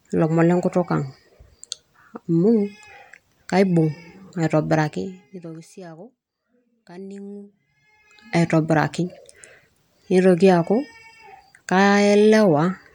ilomon lenkutuk ang'. Amu kaibung' aitobiraki. Nitoki si aku, kaning'u aitobiraki. Nitoki aku, kaelewa